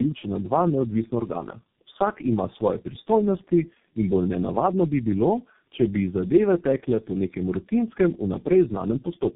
vključena dva neodvisna organa, vsak ima svoje pristojnosti, in bolj nenavadno bi bilo, če bi zadeve tekle po nekem rutinskem, vnaprej znanem postopku.